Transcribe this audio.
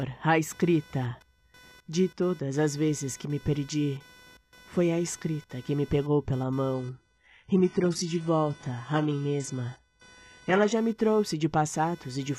a escrita. De todas as vezes que me perdi, foi a escrita que me pegou pela mão e me trouxe de volta a mim mesma. Ela já me trouxe de passados e de